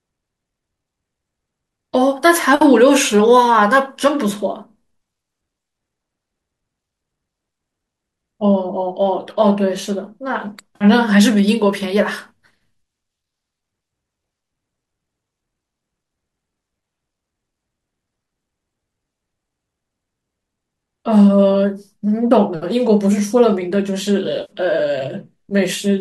哦，那才五六十，哇，那真不错。哦哦哦哦，对，是的，那反正还是比英国便宜啦。呃，你懂的，英国不是出了名的就是呃美食